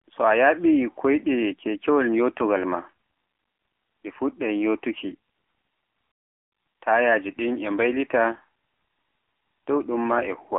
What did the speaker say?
So a yaaɓi koyde kekewaal maa nyotorgal, nɗi fuɗɗai nyotuuki, tayaajin e mbaylito dow ɗum maa e huuwa.